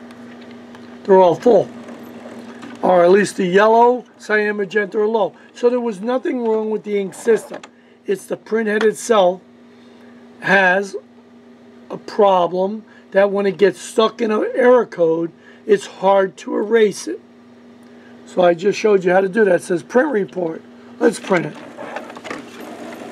They're all full. Or at least the yellow, cyan, magenta are low. So there was nothing wrong with the ink system. It's the printhead itself has a problem that when it gets stuck in an error code, it's hard to erase it. So I just showed you how to do that. It says print report. Let's print it.